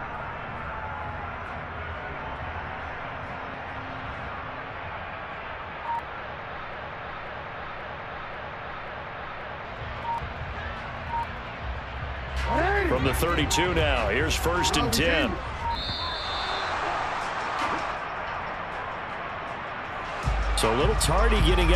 two now. Here's first and oh, ten. So a little tardy getting